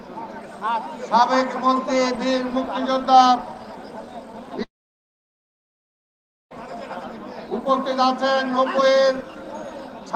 সাবেক মন্ত্রী বীর মুক্তিযোদ্ধা উপস্থিত আছেন নব্বইয়ের